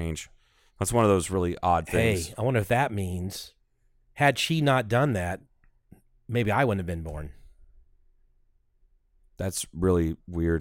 strange. That's one of those really odd things. Hey, I wonder if that means had she not done that, maybe I wouldn't have been born. That's really weird.